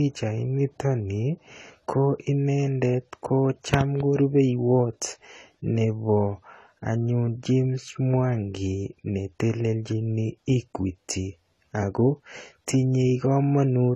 pichainitoni ko inendet ko cham ko rupeiwat nebo anyun James mwangi netelelchini Equity. Ako tinyei komonut